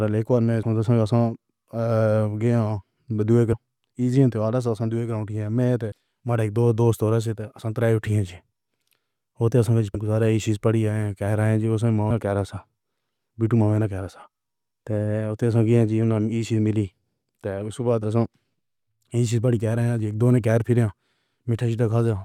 ورلی کو میں سوچا صاحب آ گیا دعوے کرو ایزی ہوتا آلس دوے کراں۔ ٹھیک ہے میں تے مارا۔ اک دو دوست ہورا سے تو سنترا اٹھیے جی او تو ہی سارا اس پریہا کا رہا ہے جو ماں دا پُتر ماں دا تھا۔ اتسو دی جیت نے ایسے ملی تب صبح تک ہم اس بڑی گرمی میں اک دو ہفتے دا میٹھا